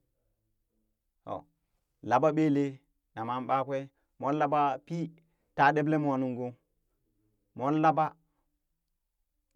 o laɓa ɓeelee nama ɓakwee moon laɓa pii ta ɗeɓlee mwanung gong moon laɓa